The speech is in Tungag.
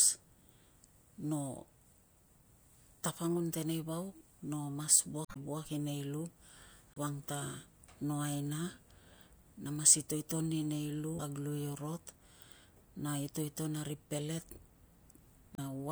no tapangun teneivauk no mas vuak vuak i nei lu asukang ta no aina na mas itoiton ni nei lu, kag lu io rot, na itoiton ari pelet,